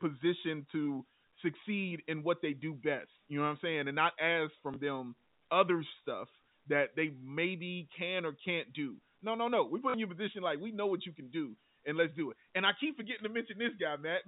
position to succeed in what they do best. You know what I'm saying? And not ask from them other stuff that they maybe can or can't do. No, no, no. we put you in position like we know what you can do and let's do it. And I keep forgetting to mention this guy, Matt,